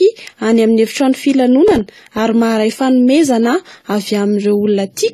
any amin'ny efitrano filanonana ary maharay fanomezana avy amin'ireo olona taiko